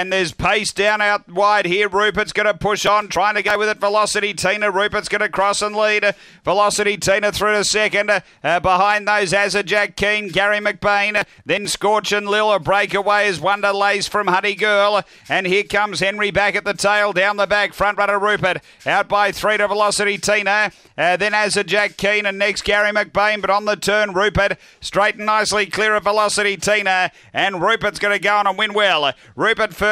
there's pace down out wide here. Rupert's going to push on, trying to go with it. Velocity Tina. Rupert's going to cross and lead. Velocity Tina through to second. Uh, behind those, Jack Keen, Gary McBain. Uh, then Scorch and Lil. A breakaway Wonder Lace from Honey Girl. And here comes Henry back at the tail, down the back. Front runner Rupert out by three to Velocity Tina. Uh, then Jack Keen and next Gary McBain. But on the turn, Rupert straight and nicely clear of Velocity Tina. And Rupert's going to go on and win win well. Rupert first,